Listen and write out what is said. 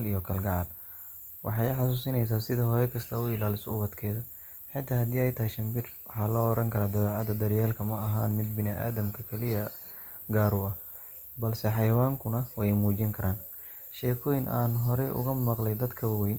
iyo kalgacal. Waxay xasuusinaysaa sida hooyo kasta u ilaaliso ubadkeeda, xitaa haddii ay tahay shinbir. Waxaa la oran karaa dabeecadda daryeelka ma ahan mid bini’aadamka kaliya gaar u ah, balse xayawaankuna way muujin karaan. Sheekooyinkii aan hore uga maqlay dadka waaweyn